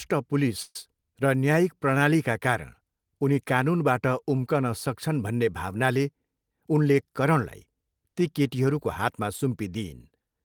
police र न्यायिक प्रणालीका कारण उनी कानुनबाट उम्कन सक्छन् भन्ने भावनाले उनले करणलाई ती केटीहरूको हातमा सुम्पिदिइन्,